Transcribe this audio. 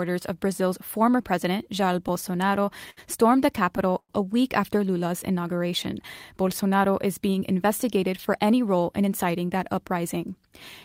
of Brazil's former president, Jair Bolsonaro, stormed the Capitol a week after Lula's inauguration. Bolsonaro is being investigated for any role in inciting that uprising.